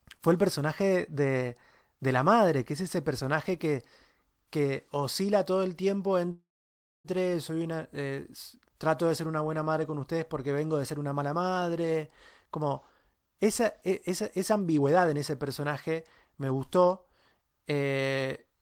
fue el personaje de, de la madre, que es ese personaje que, que oscila todo el tiempo entre soy una... Eh, trato de ser una buena madre con ustedes porque vengo de ser una mala madre, como... esa, e, esa, ambigüedad en ese personaje me gustó eh,